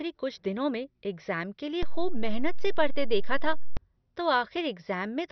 कुछ दिनों में एग्ज़ाम के लिए खूब मेहनत से पढ़ते देखा था। तो आख़िर एग्ज़ाम में